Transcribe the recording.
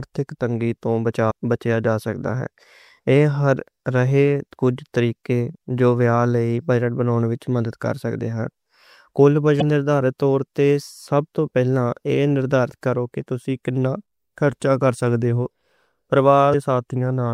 بھی